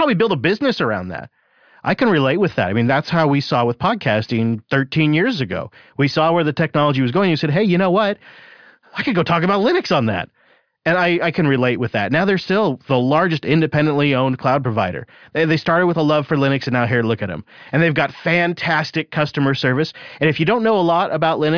probably build a business around that. I can relate with that. I mean, that's how we saw with podcasting 13 years ago. We saw where the technology was going. You said, hey, you know what? I could go talk about Linux on that. And I, I can relate with that. Now they're still the largest independently owned cloud provider. They, they started with a love for Linux and now here, look at them. And they've got fantastic customer service. And if you don't know a lot about Linux